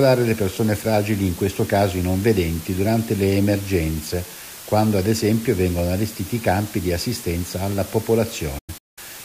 le persone fragili, in questo caso i non vedenti, durante le emergenze, quando ad esempio vengono allestiti campi di assistenza alla popolazione.